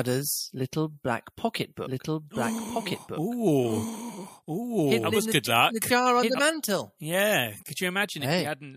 Scudder's little black pocket book. oh, hidden that was in the, good luck. the jar on the mantle. Yeah. Could you imagine hey. if he hadn't